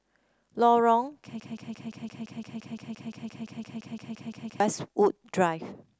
Lorong Westwood Drive